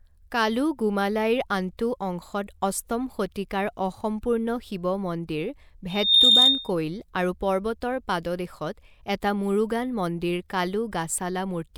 কালুগুমালাইৰ আনটো অংশত অষ্টম শতিকাৰ অসম্পূৰ্ণ শিৱ মন্দিৰ ভেট্টুবান কোইল আৰু পৰ্বতৰ পাদদেশত এটা মুৰুগান মন্দিৰ কালুগাসালামূৰ্ত্তি